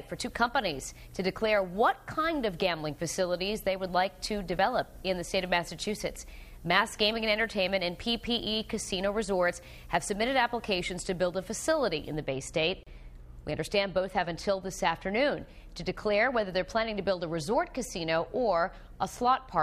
for two companies to declare what kind of gambling facilities they would like to develop in the state of Massachusetts. Mass Gaming and Entertainment and PPE Casino Resorts have submitted applications to build a facility in the Bay State. We understand both have until this afternoon to declare whether they're planning to build a resort casino or a slot